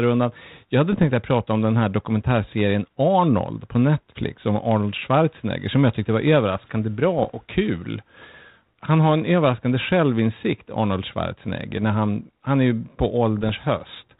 rundan. Jag hade tänkt att prata om den här dokumentärserien Arnold på Netflix om Arnold Schwarzenegger som jag tyckte var överraskande bra och kul. Han har en överraskande självinsikt, Arnold Schwarzenegger, när han, han är ju på ålderns höst.